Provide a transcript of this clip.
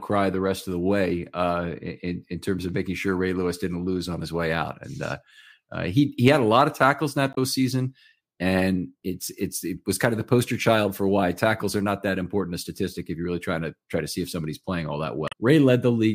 cry the rest of the way uh, in, in terms of making sure Ray Lewis didn't lose on his way out. And uh, uh, he he had a lot of tackles in that postseason, and it's it's it was kind of the poster child for why tackles are not that important a statistic if you're really trying to try to see if somebody's playing all that well. Ray led the league,